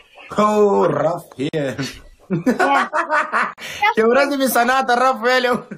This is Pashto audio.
هو رف هیرز یو ورځ مې سنا ته رف ویلو